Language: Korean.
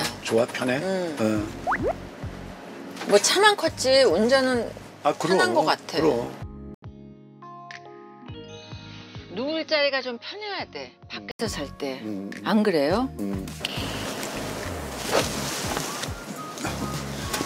편하네 좋아 편해? 음. 어. 뭐 차만 컸지 운전은 아, 그럼, 편한 것 같아 그럼. 누울 자리가 좀 편해야 돼. 밖에서 살 음. 때. 음. 안 그래요? 음.